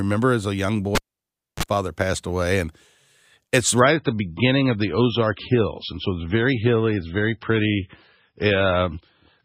remember as a young boy, grandfather passed away. And it's right at the beginning of the Ozark Hills. And so it's very hilly, it's very pretty. Um,